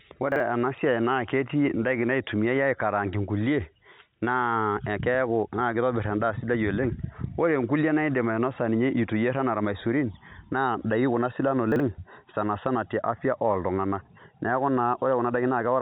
Ore ena siai ketii indaikin naitumiyai aikaraangie inkulie naa ekeeku ekitobirr endaa sidai oleng', ore inkulie naa aindim ainosa ninye itu iyieerr enaa irmaisurin naa indaikin kuna sidan oleng' sanasana te afya[ca] oltung'anak , neeku naa ore kuna daiki ore